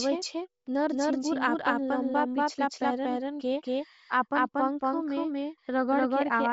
देवाईछे नर जिंगुर आपन लंबा पिछला। पेरन के आपन पंखो में रगड के